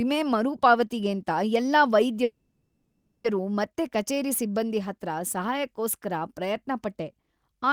ವಿಮೆ ಮರುಪಾವತಿಗೇಂತ ಎಲ್ಲಾ ವೈದ್ಯರು ಮತ್ತೆ ಕಚೇರಿ ಸಿಬ್ಬಂದಿ ಹತ್ರ ಸಹಾಯಕ್ಕೋಸ್ಕರ ಪ್ರಯತ್ನಪಟ್ಟೆ,